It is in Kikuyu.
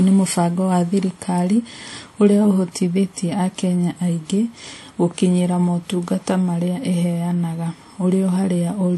nĩ mũbango wa thirikari ũrĩa ũhotithĩtie akenya aingĩ, gũkinyĩra mũtungata marĩa ĩheanaga ũrĩ o harĩa ũrĩ,